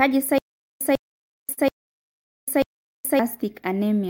kaji eSideroblastic anemia?